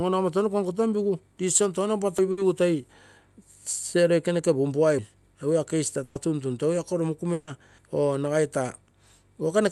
toi loikene noke punpuapum. egu la case tata tuntuntu egu la koro mokumina nagai taa waka noke